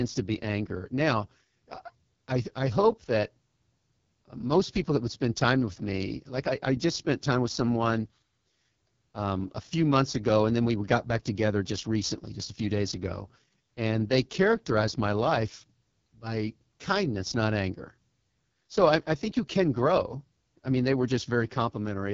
tends to be anger. Now, I I hope that most people that would spend time with me, like I, I just spent time with someone um, a few months ago, and then we got back together just recently, just a few days ago. And they characterized my life by kindness, not anger. So I, I think you can grow. I mean, they were just very complimentary